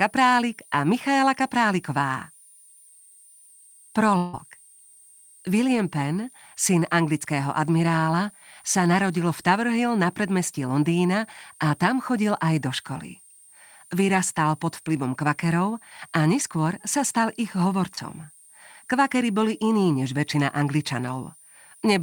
Kaprálik a Michaela Kapráliková. Prolog. William Penn, syn anglického admirála, sa narodil v Towerhill na predmestí Londýna a tam chodil aj do školy. Vyrastal pod vplyvom kvakerov a neskôr sa stal ich hovorcom. Kvakery boli iní než väčšina angličanov – Neboli